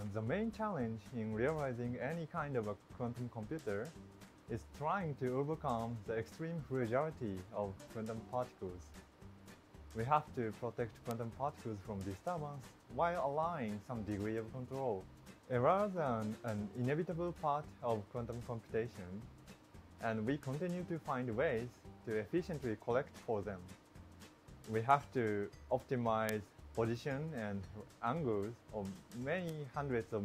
the main challenge in realizing any kind of a quantum computer is trying to overcome the extreme fragility of quantum particles. We have to protect quantum particles from disturbance while allowing some degree of control. Errors are an inevitable part of quantum computation, and we continue to find ways to efficiently collect for them. We have to optimize position and angles of many hundreds of